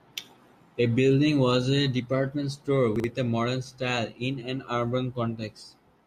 The building was a department store with a modern style in an urban context.